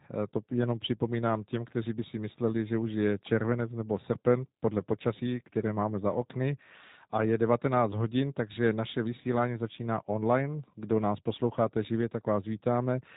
To jenom připomínám těm, kteří by si mysleli, že už je červenec nebo srpen podle počasí, které máme za okny. A je 19 hodin, takže naše vysílání začíná online. Kdo nás posloucháte živě, tak vás vítáme.